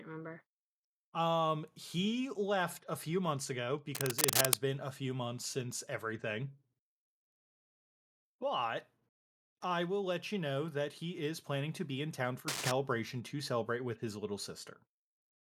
remember. Um, he left a few months ago because it has been a few months since everything. But I will let you know that he is planning to be in town for calibration to celebrate with his little sister,